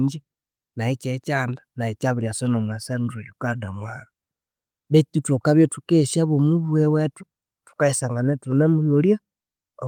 nayikyayi kihanda nayikyabiryasa nomu central Uganda mwa bethu thukabya thukayesya bomobughwe wethu thukayisangana yithunamulholya